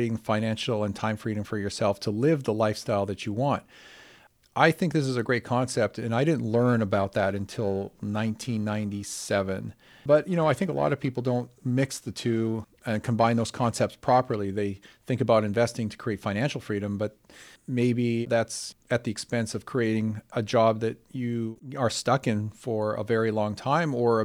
financial and time freedom for yourself to live the lifestyle that you want? I think this is a great concept, and I didn't learn about that until 1997. But you know, I think a lot of people don't mix the two and combine those concepts properly. They think about investing to create financial freedom, but maybe that's at the expense of creating a job that you are stuck in for a very long time or a